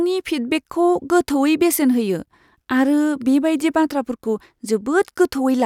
फिडबेकखौ गोथौवै बेसेन होयो आरो बे बायदि बाथ्राफोरखौ जोबोद गोथौवै